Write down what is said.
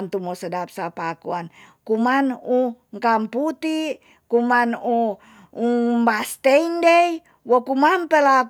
tantu mo sedap sapakuan. kuman u kan putik, kuman mas teindei, wo kumampela